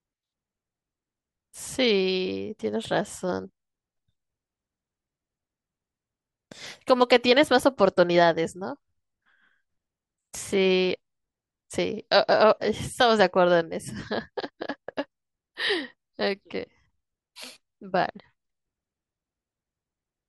Sí, tienes razón. Como que tienes más oportunidades, ¿no? Sí, sí. Oh, oh, oh, estamos de acuerdo en eso. Ok, vale.